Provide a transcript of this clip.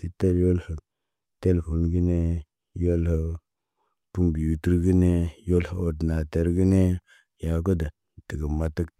tolol wo, tol wo ŋginee, yolho. Tu mbi tulginee, yolho ho na tergine. Yakuda, tumum matak, ti